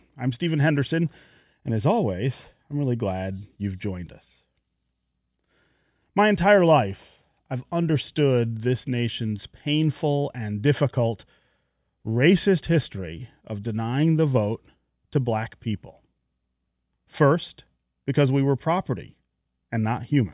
I'm Stephen Henderson, and as always, I'm really glad you've joined us. My entire life, I've understood this nation's painful and difficult racist history of denying the vote to black people. First, because we were property and not humans.